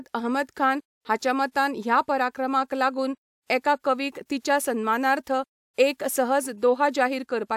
अहमदखान हाच्या मतान ह्या पराक्रमाक लागून एका कवीक तिच्या सन्मानार्थ एक सहज दोहा जाहीर करपाची